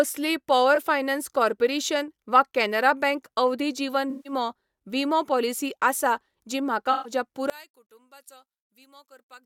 कसली power finance corporation वा Canara bank अवधी जीवन विमो विमो पॉलिसी आसा जी म्हाका म्हज्या पुराय कुटुंबाचो विमो करपाक